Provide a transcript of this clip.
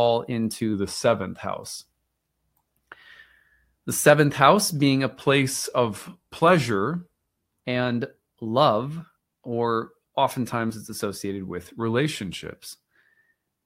into the seventh house. The seventh house being a place of pleasure and love, or oftentimes it's associated with relationships.